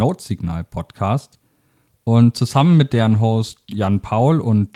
Notesignal Podcast. Und zusammen mit deren Host Jan Paul und